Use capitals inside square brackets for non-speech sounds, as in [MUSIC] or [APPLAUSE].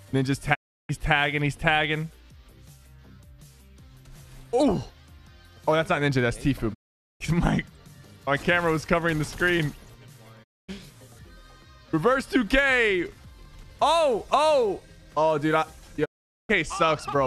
Ninja's tagging. He's tagging. He's tagging. Oh. Oh, that's not Ninja. That's Tfue. [LAUGHS] my, my camera was covering the screen. Reverse 2K. Oh, oh. Oh, dude. I, yo, AK sucks, bro.